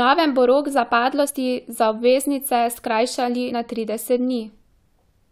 novem bo rok zapadlosti za obveznice skrajšali na trideset dni.